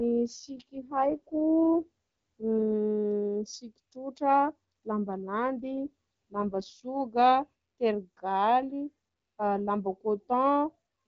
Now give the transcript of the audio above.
siky haiko: siky trotra, lamba landy, lamba soga, terigaly, lamba coton,